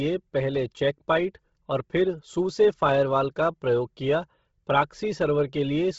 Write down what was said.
लिये, पहले checkpoint, और फिर, सूसे फ़ायरवाल का प्रयोग किया, प्राक्सी सर्वर के लिये,